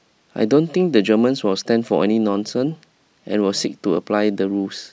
I don't think the Germans will stand for any nonsense and will seek to apply the rules